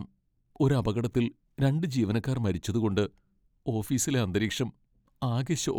ഒരു അപകടത്തിൽ രണ്ട് ജീവനക്കാർ മരിച്ചതു കൊണ്ട് ഓഫീസിലെ അന്തരീക്ഷം ആകെ